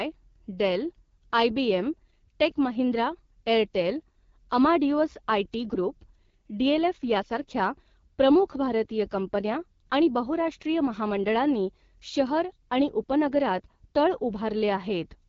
Del, IBN, टेकमहिंद्रा, Airtel, Amadeus IT group, DLF यासारख्या प्रमुख भारतीय कंपन्या आणि बहुराष्ट्रीय महामंडळांनी शहर आणि उपनगरात तळ उभारले आहेत.